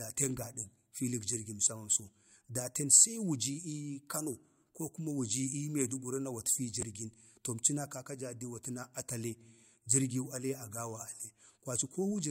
daten gadak filik jirgimso daten see wujiiii kano ko kuma wujii ii maiduguri na watfii jirgin kaka jaadiwa təna atə alee jirgili alee agawa alee, kwaci ko